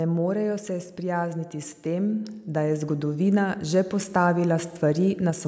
morejo se sprijazniti s tem, da je zgodovina že postavila stvari na